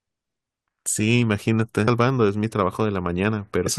Sí, imagínate, salvando es mi trabajo de la mañana, pero eso